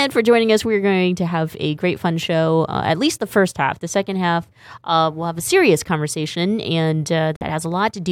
for joining us. We're going to have a great fun show, uh, at least the first half. The second half, uh, we'll have a serious conversation, and uh, that has a lot to do